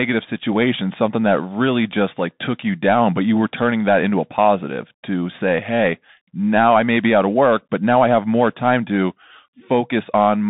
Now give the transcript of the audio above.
negative situation, something that really just like took you down, but you were turning that into a positive to say, "Hey, now I may be out of work, but now I have more time to focus on